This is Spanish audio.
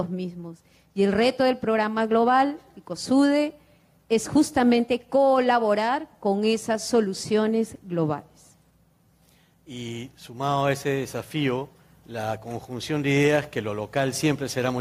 los mismos. Y el reto del programa global Cosude es justamente colaborar con esas soluciones globales. Y sumado a ese desafío, la conjunción de ideas que lo local siempre será muy